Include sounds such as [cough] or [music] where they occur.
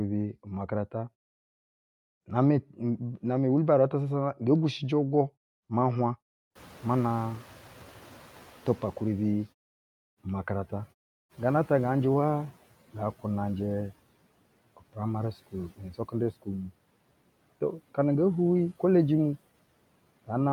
ukwuribi umakarata. Na-amɛ [hesitation] na-amɛ uwilbayiro ata sasana, nge gwushiji ugwu ma nhwa muna tupa ukwuribi umakarata, gana ata nga njɛ uwa nga kwunaŋjɛ upuramarɛ um usekenderi skulu mu. To, aka na nge hwuwi ukoloji mu, nga